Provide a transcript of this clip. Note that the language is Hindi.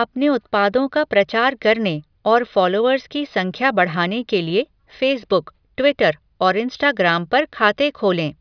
अपने उत्पादों का प्रचार करने और फॉलोअर्स की संख्या बढ़ाने के लिए फेसबुक, ट्विटर और इंस्टाग्राम पर खाते खोलें।